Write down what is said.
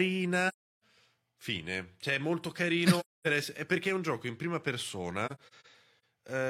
carina Fine. Cioè, è molto carino per es- è perché è un gioco in prima persona eh,